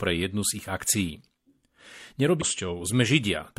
pre jednu z ich akcií. Nerobíme ohavnosťou. Sme Židia.